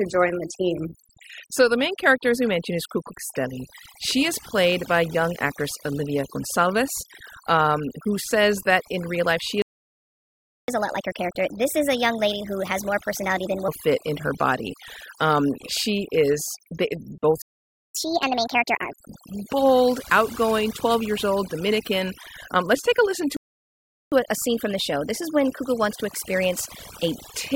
join the team. So the main character, as we mentioned, is Cucu Castelli. She is played by young actress Olivia Goncalves, um, who says that in real life she is a lot like her character. This is a young lady who has more personality than will fit in her body. Um, she is the, both she and the main character are bold, outgoing, twelve years old, Dominican. Um, let's take a listen to a, a scene from the show. This is when Cucu wants to experience a